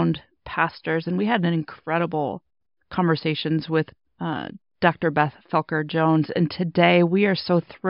pastors. And we had an incredible conversations with uh, Dr. Beth Felker Jones. And today we are so